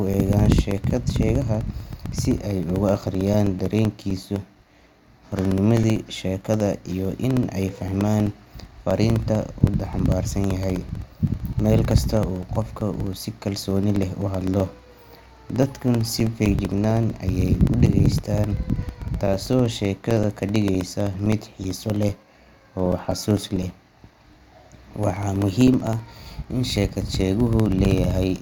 u eegaan sheekad-shegaha si ay uga akhriyaan dareenkiisa, runnimada sheekada, iyo in ay fahmaan fariinta uu xambaarsan yahay. Markasta oo qofka uu si kalsooni leh u hadlo, dadkuna si feejigan ayey u dhegeystaan, taasoo sheekada ka dhigaysa mid xiiso leh oo xusuus leh. Waxaa muhiim ah in sheekad-sheguhu leeyahay